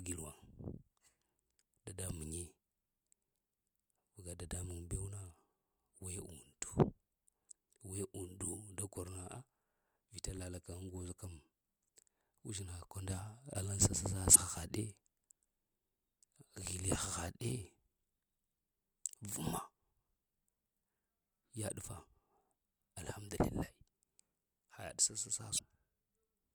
giwaŋ dadambaŋe ga dadambeŋ bewna we undu. We undu da karna a vita lalaka da goz kem, uzhina kwanda alla sasasa hahaɗe. Hilli hahaɗe, vəmma yaɗfa alhamdulillah ha yaɗ sasa saswo.